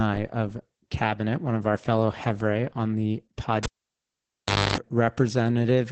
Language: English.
of Cabinet, one of our fellow Hevre, on the podcast, Representative